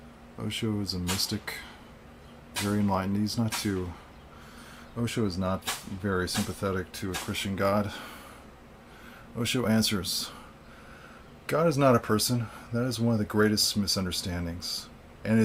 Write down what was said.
Osho is a mystic, very enlightened. He's not too. Osho is not very sympathetic to a Christian God. Osho answers. God is not a person. That is one of the greatest misunderstandings, and has